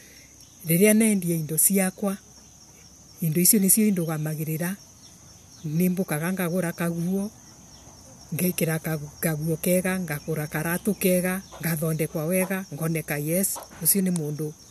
Riria nendia indo ciakwa. indo icia nicio indugamagirira. nimbukaga ngigura kaguo ngekira kaguo kega ngagura. karatu kega ngathonde kwa wega ngoneka yes ucio ni mundu